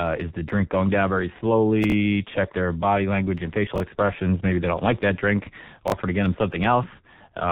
uh, is the drink going down very slowly? Check their body language and facial expressions. Maybe they don't like that drink. Offer to get them something else.